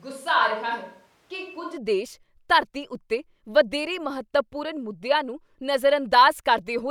ਗੁੱਸਾ ਆ ਰਿਹਾ ਹੈ ਕੀ ਕੁੱਝ ਦੇਸ਼ ਧਰਤੀ ਉੱਤੇ ਵਧੇਰੇ ਮਹੱਤਵਪੂਰਨ ਮੁੱਦਿਆਂ ਨੂੰ ਨਜ਼ਰਅੰਦਾਜ਼ ਕਰਦੇ